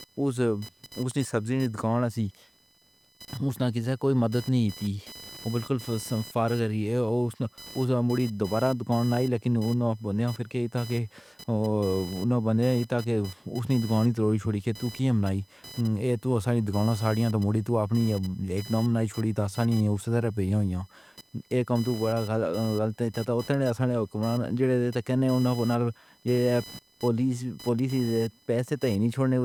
اُس، اُس نے سبزی نہیں دُکّانا سی، اُس نا کِسّا کوئی مَدَد نہیں اِیتی۔ او بِلکُل فارغ ہوئی۔ اُس نے مُڑی دوبارہ دُکّان آئی لیکن اُنّوں بندیاں پھیر کےئی تا کے، اُنّوں بندیاں اِیتا کے اُسنی دُکّانی چوری چھوڑی کے تُو کیں نائی؟ اے تُو اَسّانی دُکّاناں ساڑیاں تو مُڑی تُو آپنی اِکدم نائی چُھری تو اَسّانی اُسے طرح بھیجیاں اِیاں۔ اے کم تُو بڑا گَل گَلط اے تے اُوتنے اَسّانے حُکمراں جِڑے دے تے کہنے اُنّوں اُونال پولیس پولیس پیسے تے ہی نہیں چھوڑنے۔